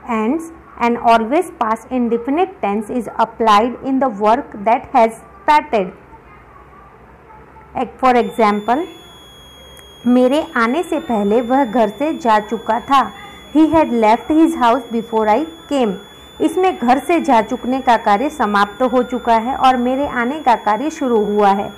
and and always past indefinite tense is applied in the work that has started for example मेरे आने से पहले वह घर से जा चुका था he had left his house before I came इसमें घर से जा चुकने का कार्य समाप्त तो हो चुका है और मेरे आने का कार्य शुरू हुआ है